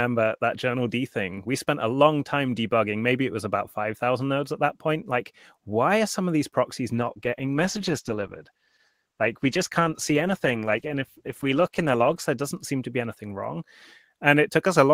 remember that journal D thing. We spent a long time debugging. Maybe it was about five thousand nodes at that point. Like, why are some of these proxies not getting messages delivered? Like, we just can't see anything. Like, and if if we look in their logs, there doesn't seem to be anything wrong. And it took us a